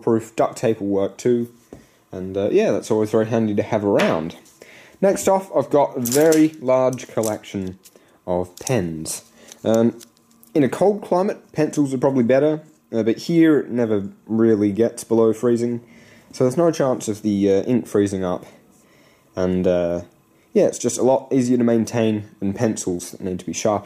waterproof. Duct tape will work too. And uh, yeah, that's always very handy to have around. Next off, I've got a very large collection of pens. Um, in a cold climate, pencils are probably better, uh, but here it never really gets below freezing, so there's no chance of the uh, ink freezing up and uh, yeah, it's just a lot easier to maintain than pencils that need to be sharpened